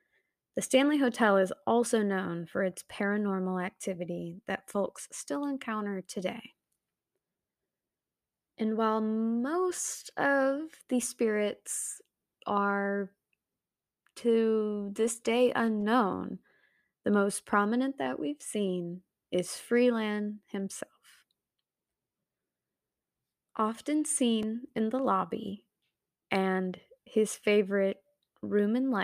The Stanley Hotel is also known for its paranormal activity that folks still encounter today. And while most of the spirits are to this day unknown, the most prominent that we've seen is Freeland himself. Often seen in the lobby, and his favorite room in